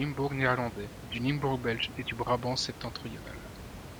Limbourg néerlandais, du Limbourg belge et du Brabant-Septentrional.